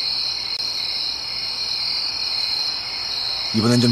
이번엔 좀